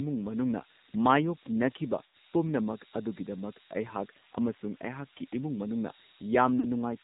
ꯏꯃꯨꯡ ꯃꯅꯨꯡꯅ ꯃꯥꯢꯌꯣꯛꯅꯈꯤꯕ ꯄꯨꯝꯅꯃꯛ ꯑꯗꯨꯒꯤꯗꯃꯛ ꯑꯩꯍꯥꯛ ꯑꯃꯁꯨꯡ ꯑꯩꯍꯥꯛꯀꯤ ꯏꯃꯨꯡ ꯃꯅꯨꯡꯅ ꯌꯥꯝꯅ ꯅꯨꯡꯉꯥꯏꯇꯕ